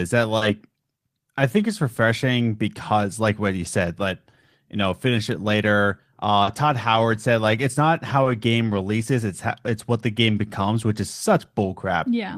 Is that like I think it's refreshing because, like what you said, like you know, finish it later. Uh, Todd Howard said, like, it's not how a game releases; it's how, it's what the game becomes, which is such bullcrap. Yeah,